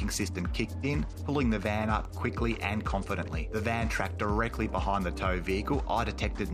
system kicked in, pulling the van up quickly and confidently. The van tracked directly behind the tow vehicle. I detected